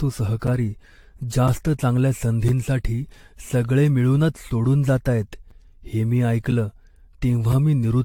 सहकारी जास्त चांगल्या संधींसाठी सगळे मिळूनच सोडून जातायत हे मी ऐकलं तेव्हा मी